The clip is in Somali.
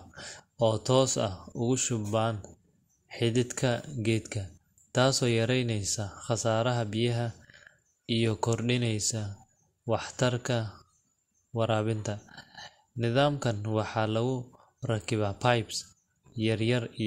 oo toos ugu shubman xididka gedka, taaso yareyneysa qasaraha biyaha iyo kordineysa waxtarka warabinta, nidamkan waxaa lugu rakiba pipes yar yar